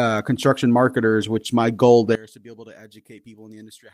uh, construction marketers, which my goal there is to be able to educate people in the industry how